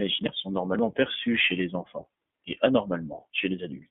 imaginaires sont normalement perçus chez les enfants, et anormalement chez les adultes.